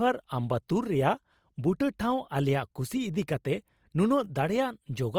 ᱟᱢᱵᱟᱛᱛᱩᱨ ᱨᱮᱭᱟᱜ ᱵᱩᱴᱟᱹ ᱴᱷᱟᱣ ᱟᱞᱮᱭᱟᱜ ᱠᱩᱥᱤ ᱤᱫᱤ ᱠᱟᱛᱮ ᱱᱩᱱᱟᱹᱜ ᱫᱟᱲᱮᱭᱟᱱ ᱡᱚᱜᱟᱣ